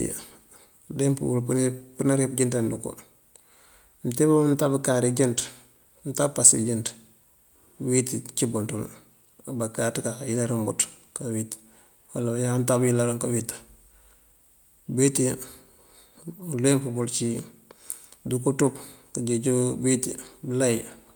unleemp bël apënari pëënjënţan ţënko. Mëënteeba untab kare ajëënt, untab pase jëënt, búuweeti cíimbun ţël. Á bakáaţ kaka ayëlarin bëţ káweet uwala bañaan untab kaka ayëlarin bëţ káweet. Búuweeti, unleemp bël cí ndënko ţop këënjeej búuweet belay